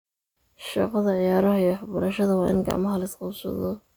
Shaqada ciyaaraha iyo waxbarashada waa in gacmaha la is qabsado.